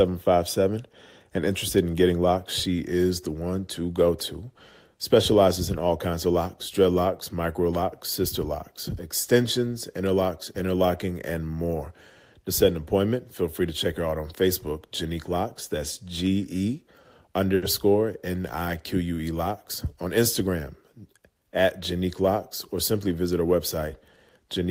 757 and interested in getting locks, she is the one to go to. Specializes in all kinds of locks, dreadlocks, micro locks, sister locks, extensions, interlocks, interlocking, and more. To set an appointment, feel free to check her out on Facebook, Janique Locks. That's G E underscore N I Q U E Locks. On Instagram, at Janique Locks, or simply visit her website,